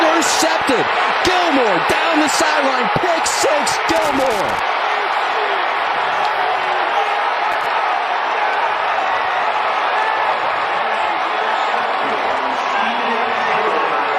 Intercepted. Gilmore down the sideline. Pick